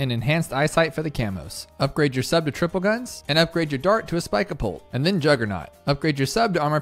and enhanced eyesight for the camos. Upgrade your sub to triple guns and upgrade your dart to a spike pole, and then Juggernaut. Upgrade your sub to armor